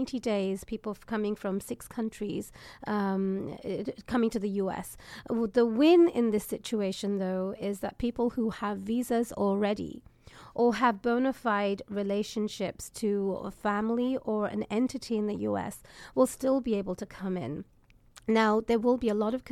days people f- coming from six countries um, it, coming to the U.S. The win in this situation, though, is that people who have visas already or have bona fide relationships to a family or an entity in the US will still be able to come in. Now, there will be a lot of